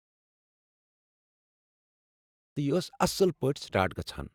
اسہ تہٕ یہ ٲس اصل پٲٹھۍ سٹارٹ گژھان۔